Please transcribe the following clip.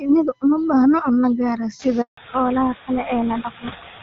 Shinnidu uma baahna cunto gaar ah sida xoolaha kale ee la dhaqdo.